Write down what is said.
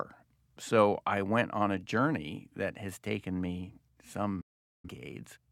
So I went on a journey that has taken me some decades